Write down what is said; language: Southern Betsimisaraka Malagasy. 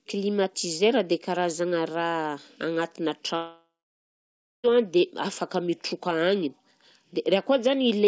Climatiseur dia karazagna raha agnatinà tragnon'olona, io a dia afaka mitroka agnina dia raha koa zany